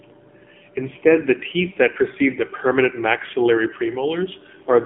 Instead, the teeth that precede the permanent maxillary premolars are the